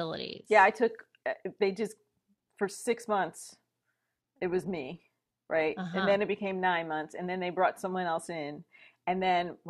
Yeah, I took uh, they just for 6 months it was me, right? Uh-huh. And then it became 9 months and then they brought someone else in. And then when